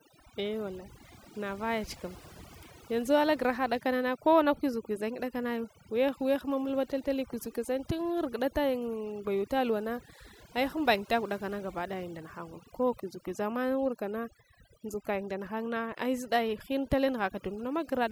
eh’ wallah navayach kam yanzu ala guraghad dkanana kowang kwizu kwiza yung dakana weghuma mulwa tal tale kwizulawiza yung tun rugu ɗaɗayung gwayuta luwna ai’ gwhumbayung tagw dakanga nang nah ai zuda ghumlale nugnaka tunduna mag gurad